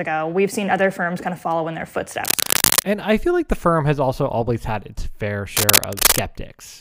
ago we've seen other firms kind of follow in their footsteps and i feel like the firm has also always had its fair share of skeptics